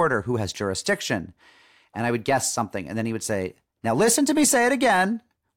border? Who has jurisdiction? And I would guess something. And then he would say, now listen to me say it again.